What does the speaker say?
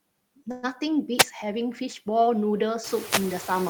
nothing beats having fishball noodle soup in the summer